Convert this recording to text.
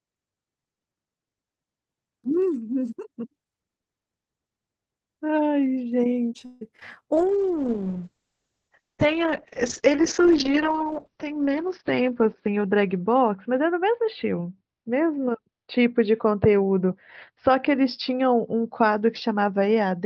Ai, gente. Um. Tem a- es- eles surgiram tem menos tempo, assim, o drag box, mas era o mesmo estilo, mesmo tipo de conteúdo. Só que eles tinham um quadro que chamava EAD,